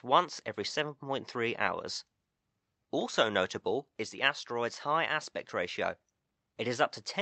once every 7.3 hours. Also notable is the asteroid's high aspect ratio. It is up to 10